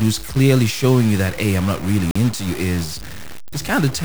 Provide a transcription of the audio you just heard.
who's clearly showing you that hey, I'm not really into you is is kind of